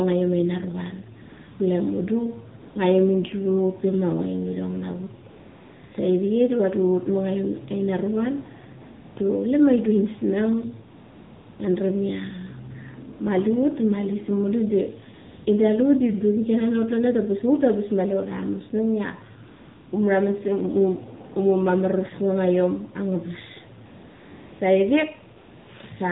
ngaiom ina ruan, kule mudu iom in dlu va ut ve ma nguraem irong na ut. Sa ire chei da vadi ururat ma nga iom ina ruan diwa chule ma in dua in snang. I ngia dram ia mali ut da sa mali dal ut da in mikina na ut, ut da mali angabas na ura musnang ia u mu amer vas galam ngaiom angabas. Sa ithik sa.